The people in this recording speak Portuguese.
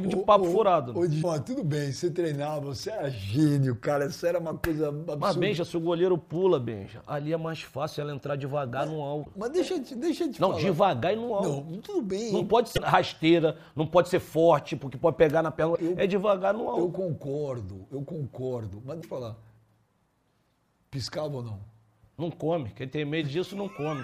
de papo furado. Ô, né? Djalma, tudo bem, você treinava, você era gênio, cara, isso era uma coisa absurda. Mas, Benja, se o goleiro pula, Benja, ali é mais fácil ela entrar devagar mas, no alto. Mas deixa, deixa de Não, falar. devagar e no alto. Não, tudo bem. Não pode rasteira, não pode ser forte, porque pode pegar na perna. Eu, é devagar no alto. Eu concordo, eu concordo. Mas eu falar. Piscava ou não? Não come. Quem tem medo disso não come.